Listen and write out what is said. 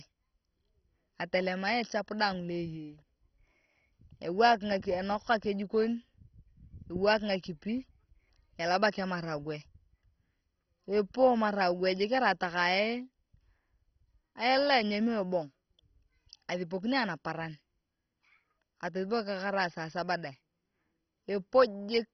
atolema echap daang lo eyei ewaak enokak ejikon ewaak ngakipi elabak emaragwe epoo emaragwe jik arai takae lo enyamio ebong athipokini ayong naparan atothipok karai saa saba dae epooo jik